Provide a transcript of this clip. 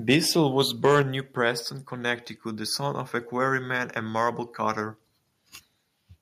Bissell was born New Preston, Connecticut, the son of a quarryman and marble-cutter.